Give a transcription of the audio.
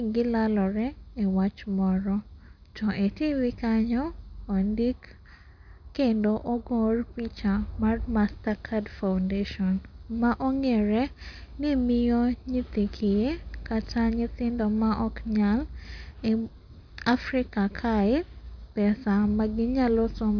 gilelore e wach moro. To e tv kanyo ondik kendo ogor picha mar mastercard foundation. Maong'ere ni miyo nyithi kiye kata nyithindo maoknyal e Africa kae pesa maginyalo somo